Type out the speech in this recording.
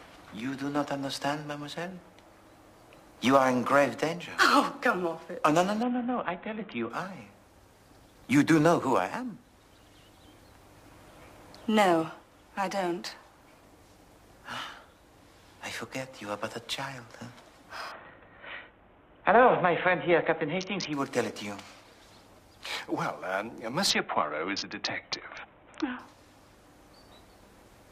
You do not understand, mademoiselle? You are in grave danger. Oh, come off it. Oh, no, no, no, no, no. I tell it to you, I. You do know who I am. No, I don't. I forget you are but a child. Huh? Hello, my friend here, Captain Hastings, he will tell it to you. Well, um, Monsieur Poirot is a detective.